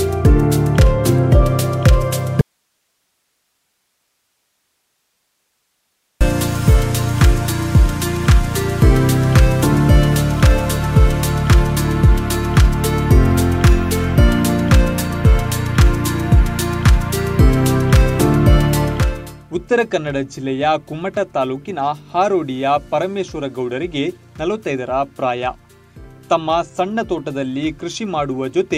ಉತ್ತರ ಕನ್ನಡ ಜಿಲ್ಲೆಯ ಕುಮ್ಮಟ ತಾಲೂಕಿನ ಹಾರೋಡಿಯ ಪರಮೇಶ್ವರ ಗೌಡರಿಗೆ ನಲವತ್ತೈದರ ಪ್ರಾಯ ತಮ್ಮ ಸಣ್ಣ ತೋಟದಲ್ಲಿ ಕೃಷಿ ಮಾಡುವ ಜೊತೆ